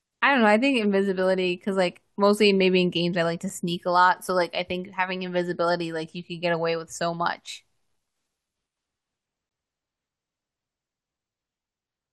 I don't know. I think invisibility because like mostly maybe in games I like to sneak a lot. So like I think having invisibility like you could get away with so much.